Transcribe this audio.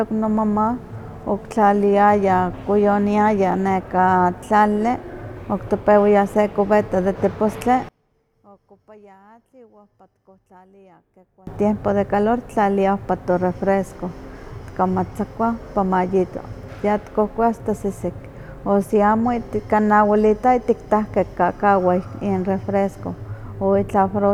nomama okitlaliliayah koyoniayah neka tlali okitopewaya se cubeta de tepostli okopaya atl, wa ohpa tikontlalia ke kua tiempo de calor tlalia ompa to refresco, tkamatzakua ya ompa ma yeto, yatikohkuas ta sesek, o si amo ihtik ka noawelita ihtik tahke kahkawa in refresco o itlah